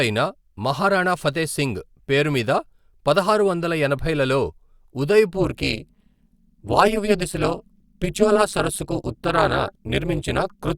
అయిన మహారాణా ఫతే సింగ్ పేరు మీద పదహారు వందల ఎనభైలలో ఉదయ్పూర్కి వాయువ్య దిశలో, పిచోలా సరస్సుకు ఉత్తరాన నిర్మించిన